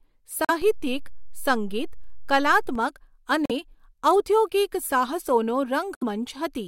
સાહિત્યિક, સંગીત, કલાત્મક અને ઔદ્યોગિક સાહસોનો રંગમંચ હતી.